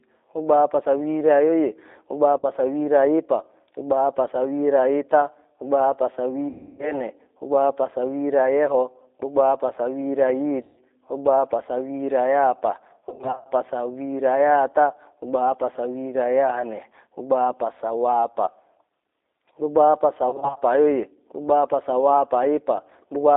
gbogbo ahapa sawihiri ayoye, gbogbo ahapa sawihiri ayepa, gbogbo ahapa sawihiri ayeta, gbogbo ahapa sawihiri gbogbo ahapa sawihiri ayeho, gbogbo ahapa sawihiri ayihiri, gbogbo ahapa sawihiri ayahapa, gbogbo ahapa sawihiri ayahata, gbogbo ahapa sawihiri ayahane, gbogbo ahapa sawahapa, gbogbo ahapa sawahapa ayoye, gbogbo ahapa sawahapa ayepa, gbogbo